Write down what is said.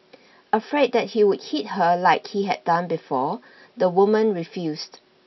afraid that he would hit her like he had done before the woman refused